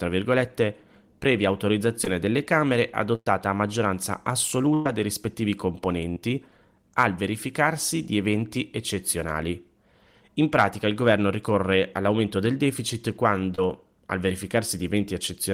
tra virgolette, previa autorizzazione delle Camere adottata a maggioranza assoluta dei rispettivi componenti, al verificarsi di eventi eccezionali. In pratica il governo ricorre all'aumento del deficit quando, al verificarsi di eventi eccezionali